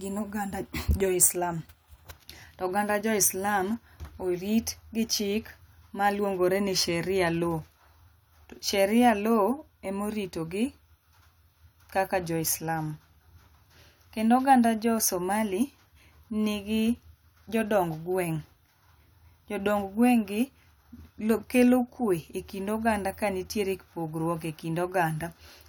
gin oganda jo islam. Oganda jo islam orit gi chik ma luongore ni sheria law. Sheria law ema orito gi, kaka joislam. Kendo oganda josomali, nigi jodong gweng'. Jodong gweng' gi kelo kwe e kind oganda ka nitiere pogruok e kind oganda.